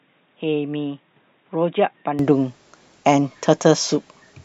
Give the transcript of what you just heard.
Hae Mee Rojak Bandung and Turtle Soup